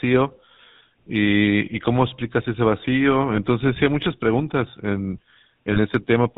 vacío y, y cómo explicas ese vacío. Entonces, sí hay muchas preguntas en, ese tema, por